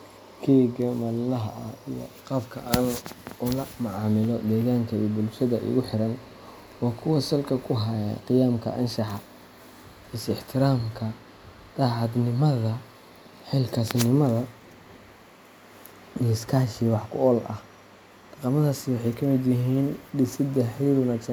qabadkayga maalinlaha ah, iyo qaabka aan ula macaamilo deegaanka iyo bulshada igu xeeran waa kuwo salka ku haya qiyamka anshaxa, is-ixtiraamka, daacadnimada, xilkasnimada, iyo iskaashi wax ku ool ah. Dhaqamadaasi waxay ka mid yihiin dhisidda xiriir wanaagsan